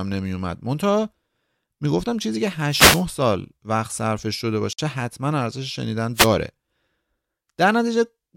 نمیومد مونتا میگفتم چیزی که 8 9 سال وقت صرفش شده باشه حتما ارزش شنیدن داره در نتیجه